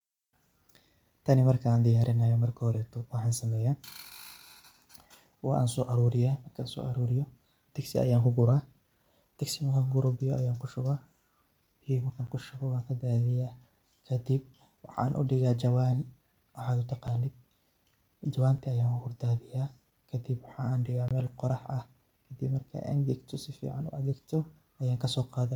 Taani markan ay diyarinayo marka kowad waxan sameya waan soaruriya marka soaruriyo digsi ayan kuguraa, digsi marki an kuguro biyaa ayan kushuwa, biya markan kushuwo wan kadadiya, kadib waxan udiga jawan waxad utaganid, jawanti ayan kukor dadiya, kadib waxan diga mel qorax ah , kadib marki ay engegto sufican u en gegto ayan kadogada.